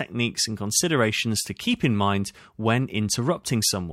techniques and considerations to keep in mind when interrupting someone.